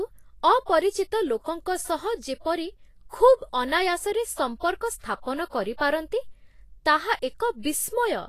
ଅପରିଚିତ ଲୋକଙ୍କ ସହ ଯେପରି ଖୁବ୍ ଅନାୟାସରେ ସମ୍ପର୍କ ସ୍ଥାପନ କରିପାରନ୍ତି, ତାହା ଏକ ବିସ୍ମୟ।